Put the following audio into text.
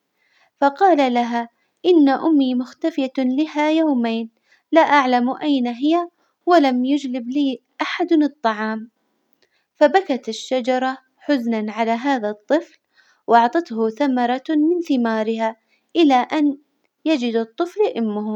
فقال لها إن أمي مختفية لها يومين لا أعلم أين هي، ولم يجلب لي أحد الطعام، فبكت الشجرة حزنا على هذا الطفل، وأعطته ثمرة من ثمارها إلى أن يجد الطفل أمه.